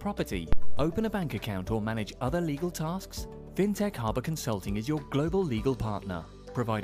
property, open a bank account or manage other legal tasks? FinTech Harbour Consulting is your global legal partner, providing